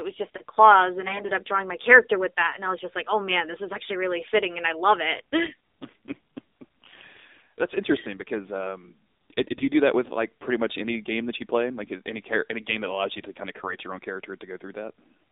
was just the claws, and I ended up drawing my character with that. And I was just like, oh man, this is actually really fitting, and I love it. That's interesting because um, it, do you do that with like pretty much any game that you play? Like any char- any game that allows you to kind of create your own character to go through that?